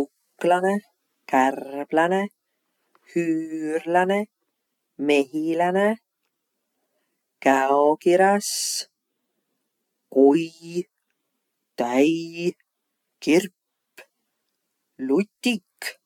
Kuklanõ, kärbläne, hüürläne, mehiläne, käokiräs, koi, täi, kirp, lutik,